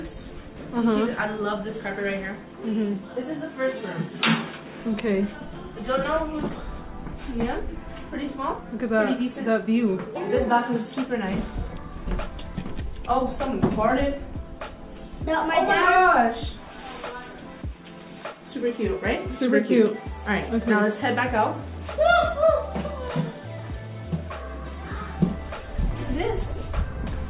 uh -huh. see, I love this carpet right here. Mm -hmm. This is the first room. Okay. I don't know who's... Yeah, it's pretty small. Look at that, that view. This bathroom is super nice. Oh, someone farted. No, my oh dad. my gosh! Super cute, right? Super, super cute. cute. All right, okay. now let's head back out. this